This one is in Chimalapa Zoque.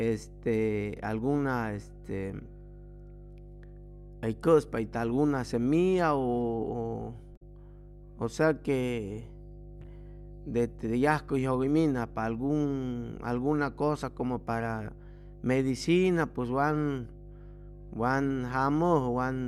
este alguna este hʉy cʉspa itʉ alguna semilla ʉ ʉ ʉ ʉsea que de te yajcʉjʉg hʉy minajpa algun alguna cosa como para medicina pʉs wan wan jamajʉ wan